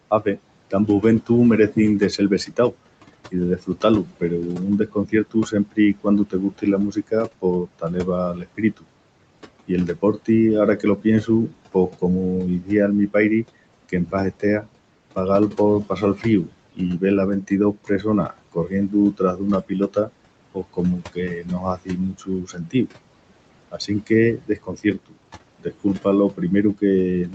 Ave, dambus eventus merecin de sel vesitaus i de desfrutá-lus peru un desconciertu, siempri i quandu te gusti la música, pos t'aleva l'espíritu. I el deporti, ara que lo piensu, pos comu izía'l mi pairi, qu'en pas estea, pagal por passal fríu i vel a ventidós pressonas corriendu tras duna pilota pos comu que no hazi muchu sentíu. Assinque desconciertu, desculpa lo primeru que